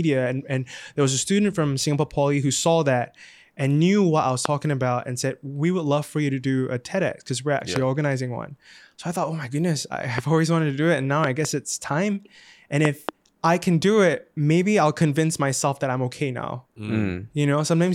media. And, and there was a student from Singapore Poly who saw that and knew what I was talking about and said, We would love for you to do a TEDx because we're actually yeah. organizing one. So I thought, Oh my goodness, I have always wanted to do it. And now I guess it's time. And if I can do it, maybe I'll convince myself that I'm okay now. Mm. mm. You know, sometimes